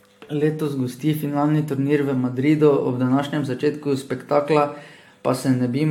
Letos gosti finalni turnir v Madridu, ob današnjem začetku spektakla pa se ne bi